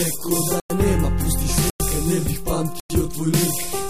daleko Da nema pusti Nikad ne bih pamtio tvoj lik